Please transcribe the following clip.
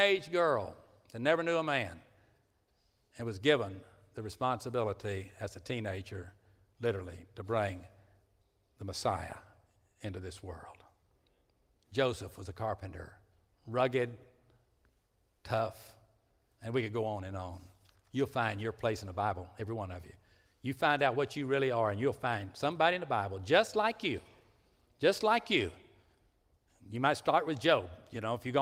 teenage girl that never knew a man and was given the responsibility as a teenager, literally, to bring the Messiah into this world. Joseph was a carpenter, rugged, tough, and we could go on and on. You'll find your place in the Bible, every one of you. You find out what you really are, and you'll find somebody in the Bible just like you, just like you, you might start with Job. You know, if you're going